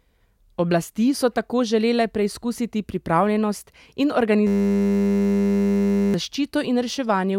Oblasti so tako želele preizkusiti pripravljenost in organiziranost zaščito in reševanje